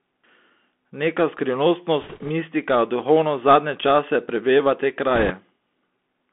Neka skrivnostnost, mistika, duhovnost zadnje čase preveva te kraje.